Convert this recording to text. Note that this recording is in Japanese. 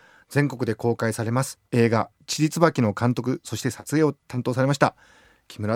全国で公開されます映画「ちりつばき」の監督そして撮影を担当されました木村